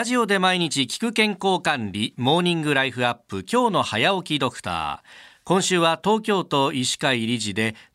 ジオで毎日聞く健康管理、モーニングライフアップ、今日の早起きドクター。今週は東京都医師会理事で